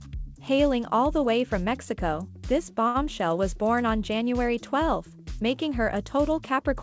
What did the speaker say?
Hailing all the way from Mexico, this bombshell was born on January 12, making her a total Capricorn